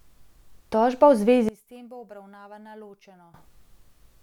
Tožba v zvezi s tem bo obravnavana ločeno.